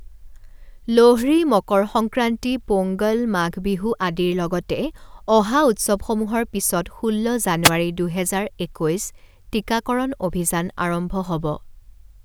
লোহড়ী, মকৰ সংক্ৰান্তি, পোংগল, মাঘ বিহু আদিৰ লগতে অহা উৎসৱসমূহৰ পিছত ষোল্ল জানুৱাৰী দুহেজাৰ একৈছ টীকাকৰণ অভিযান আৰম্ভ হ'ব।